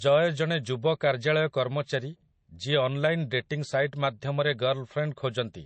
ଜୟ ଜଣେ ଯୁବ କାର୍ଯ୍ୟାଳୟ କର୍ମଚାରୀ ଯିଏ ଅନ୍‌ଲାଇନ୍‌‌ ଡେଟିଂ ସାଇଟ୍ ମାଧ୍ୟମରେ ଗର୍ଲଫ୍ରେଣ୍ଡ୍ ଖୋଜନ୍ତି ।